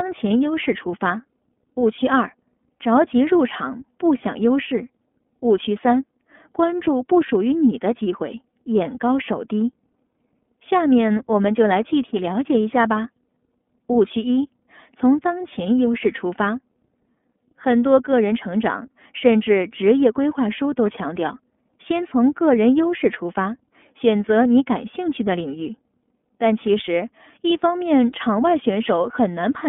前优势出发；误区二，着急入场不想优势；误区三，关注不属于你的机会。眼高手低，下面我们就来具体了解一下吧。误区一：从当前优势出发，很多个人成长甚至职业规划书都强调，先从个人优势出发，选择你感兴趣的领域。但其实，一方面，场外选手很难判